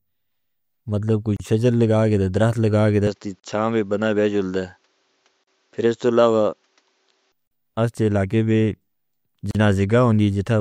مطلب کوئی شجر لگا کے درخت لگا کے تے چھاؤں بھی بنا بیج جلے۔ پھر اس تو علاوہ اس علاقے بھی جنازہ گاہ ہونی جہاں